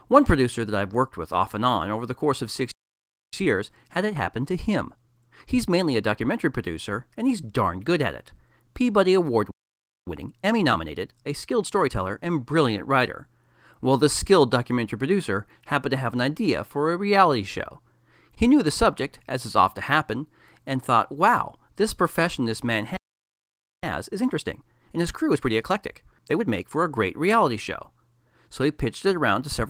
One producer that I've worked with off and on over the course of six years had it happen to him. He's mainly a documentary producer, and he's darn good at it. Peabody Award winning, Emmy nominated, a skilled storyteller, and brilliant writer. Well, this skilled documentary producer happened to have an idea for a reality show. He knew the subject, as is often happen, and thought, wow, this profession this man has is interesting, and his crew is pretty eclectic. They would make for a great reality show. So he pitched it around to several